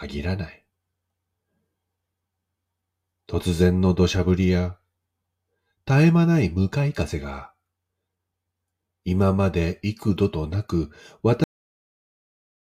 限らない。突然の土砂降りや絶え間ない向かい風が今まで幾度となく私